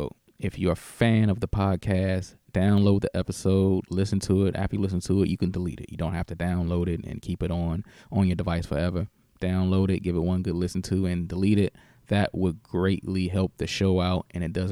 if you're a fan of the podcast, download the episode, listen to it. After you listen to it, you can delete it. You don't have to download it and keep it on on your device forever. Download it, give it one good listen to, and delete it. That would greatly help the show out, and it doesn't